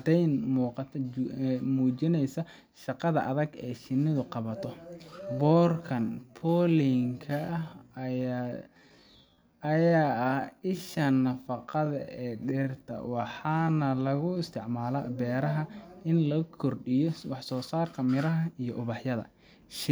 mujineyso shaqada adag ee qabato, waxaa lagu isticmaala in lagudbiyo wax soo saarka,